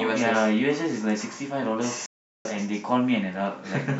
ya U_S_S is like sixty five dollar for and they call me an adult like